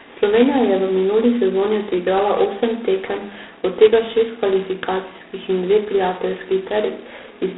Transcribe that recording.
Slovenija je v minuli sezoni odigrala osem tekem, od tega šest kvalifikacijskih in dve prijateljski ter